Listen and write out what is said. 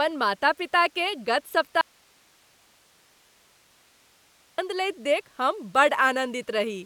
अपन माता पिताकेँ गत सप्ताहान्तमे आनन्द लैत देखि हम बड़ आनन्दित रही।